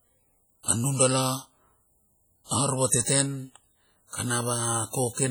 Anung da la ar vateten kan ava koke